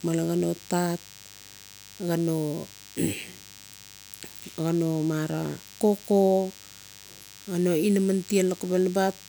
male xaa no tat o ga no mara koko xaa no inaman tia loxobel